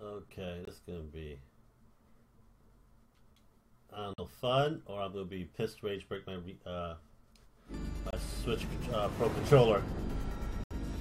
Okay, is gonna be I don't know fun or I'm gonna be pissed rage break my uh my Switch uh, Pro controller.